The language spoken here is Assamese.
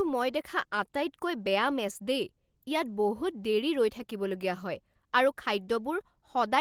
মই দেখা আটাইতকৈ বেয়া মেছ দেই। ইয়াত বহুত দেৰি ৰৈ থাকিবলগীয়া হয় আৰু খাদ্যবোৰ সদায়